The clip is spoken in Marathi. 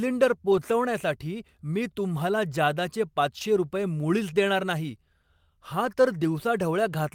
सिलिंडर पोचवण्यासाठी मी तुम्हाला जादाचे पाचशे रुपये मुळीच देणार नाही. हा तर दिवसाढवळ्या घातलेला